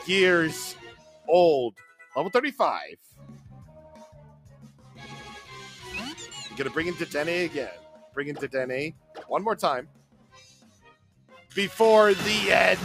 years old. Level 35. i are gonna bring in Dedenne again. Bring in Dedenne one more time. Before the end.